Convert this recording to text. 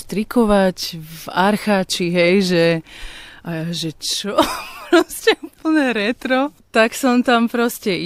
štrikovať v Archáči, hej, že... A ja, že čo? proste úplne retro. Tak som tam proste